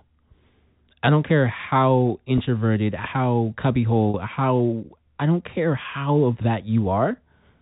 I don't care how introverted, how cubbyhole, how I don't care how of that you are.